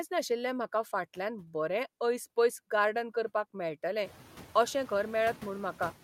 नाशिल्लें म्हाका फाटल्यान बरें ऐसपैस गार्डन करपाक मेळटलें अशें घर मेळत म्हूण म्हाका.